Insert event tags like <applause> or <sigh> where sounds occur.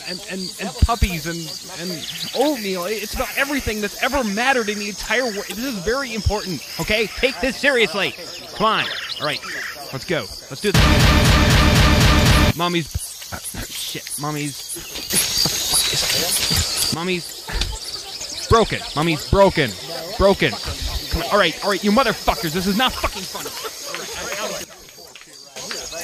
and, and, and puppies and, and oatmeal. It's about everything that's ever mattered in the entire world. This is very important, okay? Take this seriously. Come on. All right, let's go. Let's do this. Mommy's. <coughs> shit. Mommy's. Mommy's. Broken. Mommy's broken. Broken. All right, all right, you motherfuckers. This is not fucking funny. All right, all right, all right,